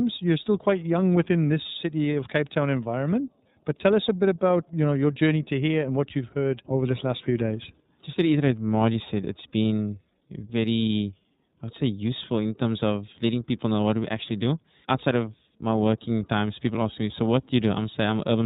you're still quite young within this city of Cape Town environment. But tell us a bit about you know your journey to here and what you've heard over this last few days. Just to reiterate, Margie said it's been very, I'd say, useful in terms of letting people know what we actually do. Outside of my working times, people ask me, "So what do you do?" I'm say I'm an urban